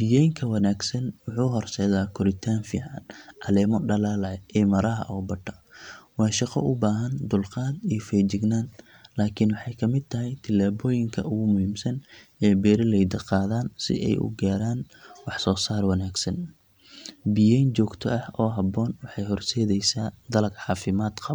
Biyaynka wanaagsan wuxuu horseedaa koritaan fiican, caleemo dhalaalaya iyo miraha oo bata. Waa shaqo u baahan dulqaad iyo feejignaan laakiin waxay ka mid tahay tallaabooyinka ugu muhiimsan ee beeraleydu qaadaan si ay u gaaraan waxsoosaar wanaagsan. Biyayn joogto ah oo habboon waxay horseedaysaa dalag caafimaad